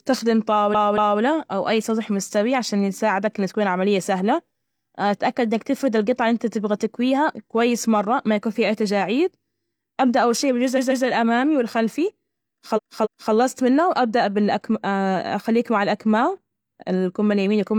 استخدم طاولة أو أي سطح مستوي عشان يساعدك إنه تكون العملية سهلة، تأكد إنك تفرض الجطعة اللي أنت تبغى تكويها كويس، مرة ما يكون فيها أي تجاعيد، أبدأ أول شي بالجزء الأمامي والخلفي خلصت منه وأبدأ بالأك خليكي مع الأكمام الكم اليمين والكم